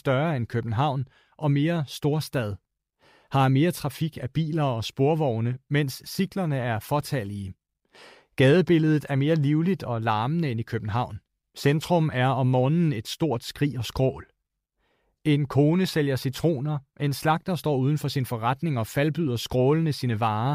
større end København og mere storstad har mere trafik af biler og sporvogne, mens cyklerne er fortalige. Gadebilledet er mere livligt og larmende end i København. Centrum er om morgenen et stort skrig og skrål. En kone sælger citroner, en slagter står uden for sin forretning og faldbyder skrålende sine varer.